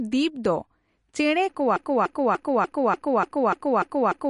ᱫᱤᱯ ᱫᱚ ᱪᱮᱸᱲᱮ ᱠᱚᱣᱟᱜ